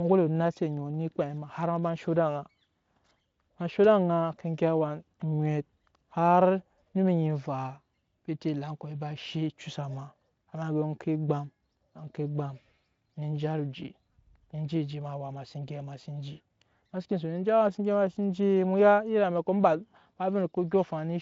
gode no onacɛ oŋɔ eni kpam ma har ma sen ba sho ed'aŋa ma sho ed'aŋa ma ke gyɛp awa emwɛt har onum oyni evaa bete elaŋkɔ ba she ecusa ma ma dyɔ ko egbam ejara oje eje oje ma sen jara eje awa ma sen gyɛp ma seke son je awa ma sen gyɛp mu ya iri amɛkɔ emba vɛ nɛ odyɔŋ afaŋ eni